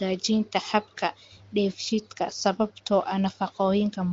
hagaajinta habka dheefshiidka sababtoo ah nafaqooyinka